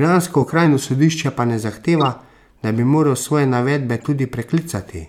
Ljubljansko okrajno sodišče pa ne zahteva, da bi moral svoje navedbe tudi preklicati.